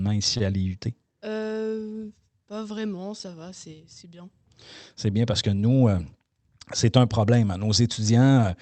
ici à l'IUT? Euh, pas vraiment, ça va, c'est bien. C'est bien parce que nous, euh, c'est un problème. Hein. Nos étudiants